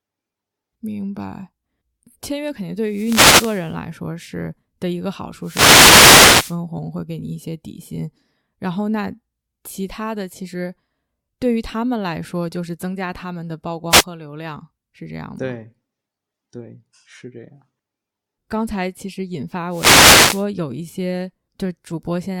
明白，签约肯定对于你个人来说是的一个好处是，他们会有一些分红，会给你一些底薪。然后那其他的其实对于他们来说就是增加他们的曝光和流量，是这样的。对，对，是这样。刚才其实引发我一个，你说有一些就是主播现